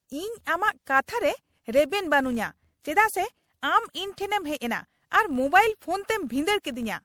ᱤᱧ ᱟᱢᱟᱜ ᱠᱟᱛᱦᱟᱨᱮ ᱨᱮᱵᱮᱱ ᱵᱟᱹᱱᱩᱧᱟ ᱪᱮᱫᱟᱜ ᱥᱮ ᱟᱢ ᱤᱧ ᱴᱷᱮᱱᱮᱧ ᱦᱮᱡ ᱮᱱᱟ ᱟᱨ ᱢᱳᱵᱟᱭᱤᱞ ᱯᱷᱚᱱ ᱛᱮᱢ ᱵᱷᱤᱸᱫᱟᱹᱲ ᱠᱤᱫᱤᱧᱟ ᱾